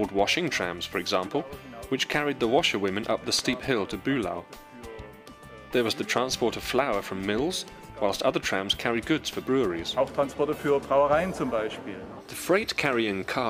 washing trams, for example, which carried the washerwomen up the steep hill to Bühlau. There was the transport of flour from mills, whilst other trams carry goods for breweries. The freight-carrying